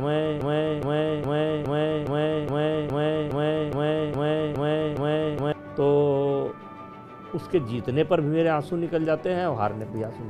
तो उसके जीतने पर भी मेरे आंसू निकल जाते हैं और हारने पर भी आंसू